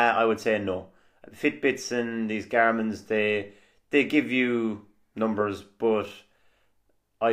I would say no. Fitbits and these Garmin's they they give you numbers, but I've